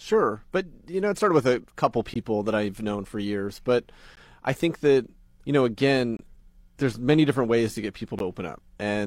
Sure. But you know, it started with a couple people that I've known for years, but I think that you know, again, there's many different ways to get people to open up. And